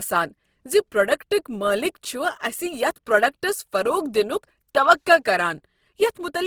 باسان ز پروڈکٹٕکۍ مٲلک چھ اسہ یتھ پروڈکٹس فروغ دنُٕک توقع کران یتھ متعلق